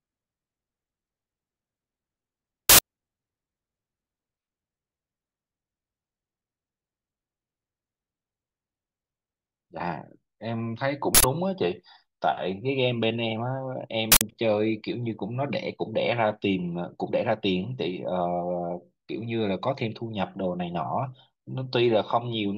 Dạ, em thấy cũng đúng á chị. Tại cái game bên em á, em chơi kiểu như cũng nó đẻ cũng đẻ ra tiền cũng đẻ ra tiền thì ờ, kiểu như là có thêm thu nhập đồ này nọ. Nó tuy là không nhiều,